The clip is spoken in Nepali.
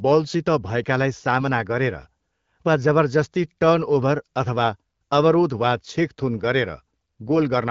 बलसित भएकालाई सामना गरेर वा जबरजस्ती टर्नओभर अथवा अवरोध वा छेकथुन गरेर गोल